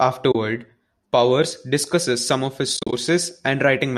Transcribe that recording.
afterword, Powers discusses some of his sources and writing